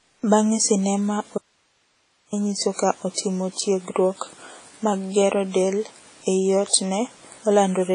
Bang'e sinema nyiso ka otimo tiegruok mag gero del e i ot ne olandore